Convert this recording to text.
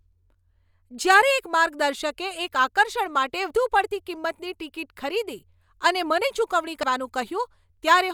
જ્યારે એક માર્ગદર્શકે એક આકર્ષણ માટે વધુ પડતી કિંમતની ટિકિટ ખરીદી અને મને ચૂકવણી કરવાનું કહ્યું ત્યારે